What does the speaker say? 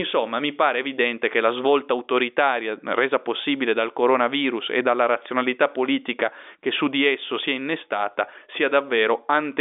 Insomma, mi pare evidente che la svolta autoritaria resa possibile dal coronavirus e dalla razionalità politica che su di esso si è innestata sia davvero